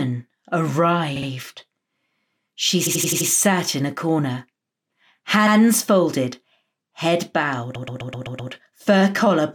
arrived. She sat in a corner, hands folded, head bowed, fur collar